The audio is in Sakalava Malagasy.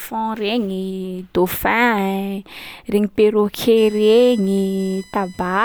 éléphant reny, dauphin, regny perroquet regny,